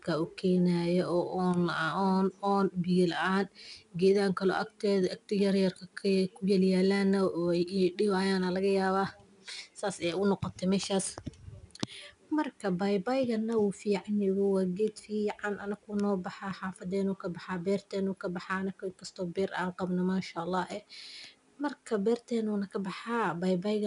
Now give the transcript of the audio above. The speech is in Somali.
kasi u kenayo waa oon biyo laan, gedahan kale oo yaryarka agteda kuyalan iney dhibayan aa lagayaba sas ayey u noqote meshas marka paipaigana wuu fican yehe ee ogow anaku no bahaa, xafadenu kabaxa ,bertenu kabaxa inkasto ber angabno masha ALLAH, marka bertenu kabaxa paipaigana